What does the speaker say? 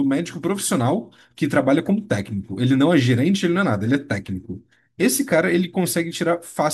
do médico profissional que trabalha como técnico. Ele não é gerente, ele não é nada, ele é técnico. Esse cara, ele consegue tirar fácil